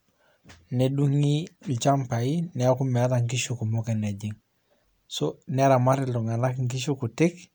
, nedungi ilchmabai neku meta nkishu kumok enejing .